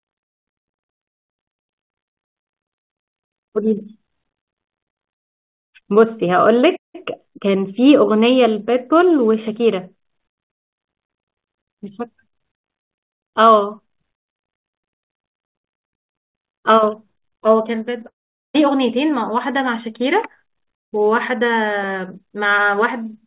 قولي لي بصي هقول لك كان في اغنيه لبيتبول وشاكيرا مش فاكره اه اه اه كان بيت... ليه اغنيتين مع واحده مع شاكيرا وواحده مع واحد